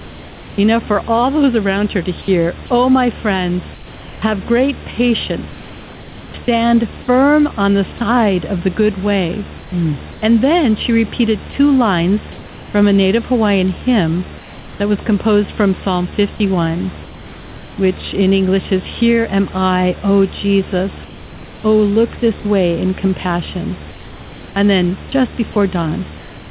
enough for all those around her to hear Oh, my friends, have great patience. Stand firm on the side of the good way. Mm. And then she repeated two lines from a native Hawaiian hymn that was composed from Psalm 51, which in English is Here am I, O Jesus. Oh, look this way in compassion. And then just before dawn,